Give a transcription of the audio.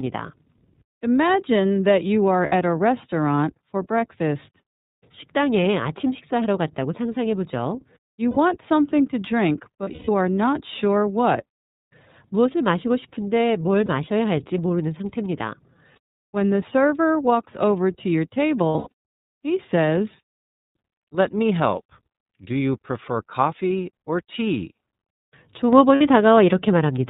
Imagine that you are at a restaurant for breakfast. 식당에 아침 식사하러 갔다고 상상해 보죠. You want something to drink, but you are not sure what. 무엇을 마시고 싶은데 뭘 마셔야 할지 모르는 상태입니다. When the server walks over to your table, he says, Let me help. Do you prefer coffee or tea? 종업원이 다가와 이렇게 말합니다.